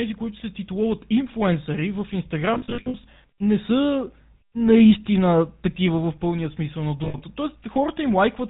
нези, които се титулуват инфлуенсъри в Инстаграм, всъщност не са наистина такива в пълния смисъл на думата. Тоест, хората им лайкват